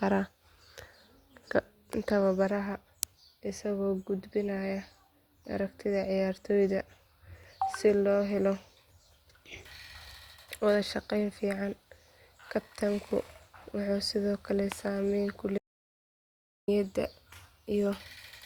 karaa tababaraha isagoo gudbinaya aragtida ciyaartoyda si loo helo wada shaqayn fiican kabtanku wuxuu sidoo kale saameyn ku niyadda iyo